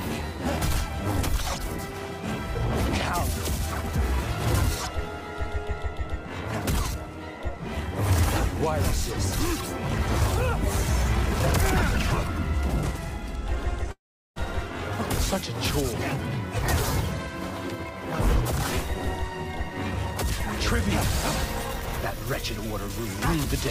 Why Such a chore. Trivial. That wretched order ruined the day